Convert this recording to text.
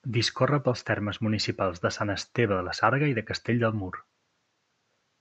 Discorre pels termes municipals de Sant Esteve de la Sarga i de Castell de Mur.